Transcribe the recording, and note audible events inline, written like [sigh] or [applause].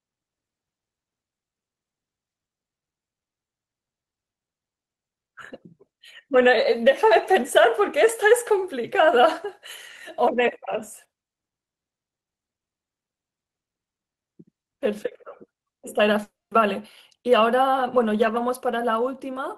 Bueno, eh, déjame pensar porque esta es complicada. [laughs] Orejas. Perfecto. Esta era vale. Y ahora, bueno, ya vamos para la última.